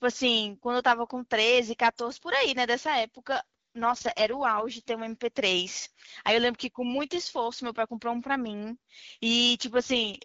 assim, quando eu tava com 13, 14, por aí, né, dessa época, nossa, era o auge ter um MP3. Aí eu lembro que com muito esforço meu pai comprou um pra mim. E, tipo assim,